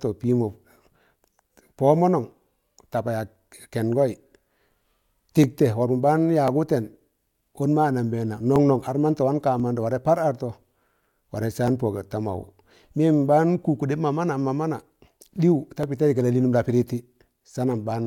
pịmọ pọo mọnọn, taba yaa ke- kẹngọi tịktẹ wọrọpụn ɓaan yaaz wụtẹn kon ma anambẹẹna nọn nọn ar mandọ wan ka mandọ warẹ par artọ, warẹ saan pọɗọ ta mawụ mịyẹm ɓaan kụkụdẹ mọ manam mọ mana ɗịwụ, ta pị taịzẹ ka lalịịnụm la pịdịtị, saa nam ɓaan